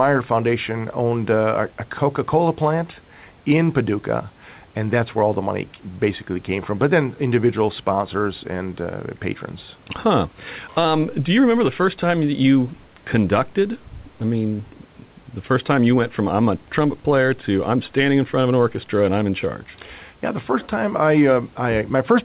Meyer Foundation owned a Coca-Cola plant in Paducah, and that's where all the money basically came from. But then individual sponsors and uh, patrons. Huh. Um, do you remember the first time that you conducted? I mean, the first time you went from I'm a trumpet player to I'm standing in front of an orchestra and I'm in charge. Yeah, the first time I, uh, I my first